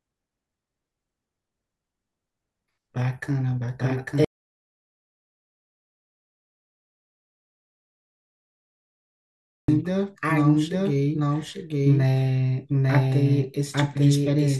Bacana, bacana. É, ainda não cheguei, né, a ter esse tipo de experiência.